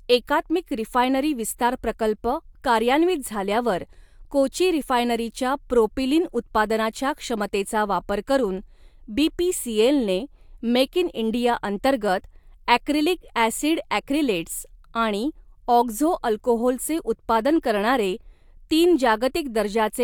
एकात्मिक रिफायनरी विस्तार प्रकल्प कार्यान्वित झाल्यावर कोची रिफायनरीच्या प्रोपिलिन उत्पादनाच्या क्षमतेचा वापर करून बीपीसीएलने मेक इन इंडिया अंतर्गत ॲक्रिलिक ॲसिड ॲक्रिलेट्स आणि ऑक्झो अल्कोहोलचे उत्पादन करणारे तीन जागतिक दर्जाचे